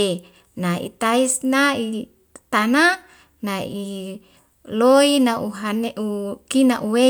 de na itaisna'i tana nai i loi na uhane u kina